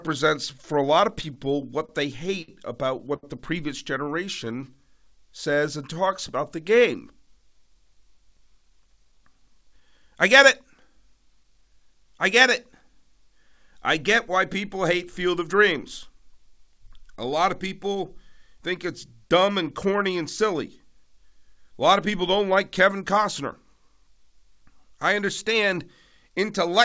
represents for a lot of people what they hate about what the previous generation says and talks about the game. I get it. I get it. I get why people hate Field of Dreams. A lot of people think it's dumb and corny and silly. A lot of people don't like Kevin Costner. I understand intellectually